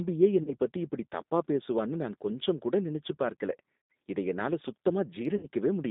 தம்பியே என்னைப் பத்தி இப்படி தப்பாப் பேசுவான்னு நான் கொஞ்சம் கூட நினைச்சுப் பார்க்கல. இதை என்னால சுத்தமா ஜீரணிக்கவே